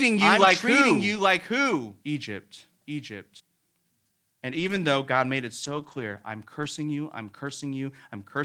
I'm treating you like who? Egypt. And even though God made it so clear, I'm cursing you, I'm cursing you, I'm cursing